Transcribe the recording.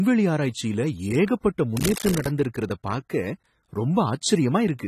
விண்வெளி ஆராய்ச்சில ஏகப்பட்ட முன்னேற்றம் நடந்திருக்கறத பாக்க ரொம்ப ஆச்சரியமா இருக்கு.